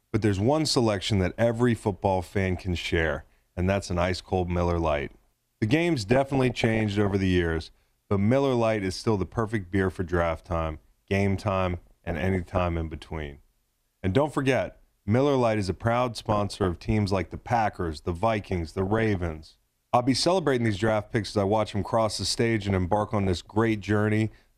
But there's one selection that every football fan can share, and that's an ice cold Miller Lite. The game's definitely changed over the years, but Miller Lite is still the perfect beer for draft time, game time, and any time in between. And don't forget, Miller Lite is a proud sponsor of teams like the Packers, the Vikings, the Ravens. I'll be celebrating these draft picks as I watch them cross the stage and embark on this great journey.